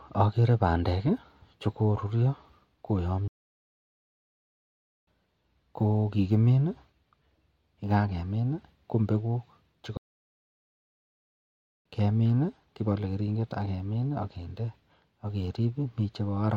agere bandek korurio akoyamia ko kikimin ak yekakemin ko mbeguk chekakinde kemin agebale karinget angemin agende agerib akomiten chebo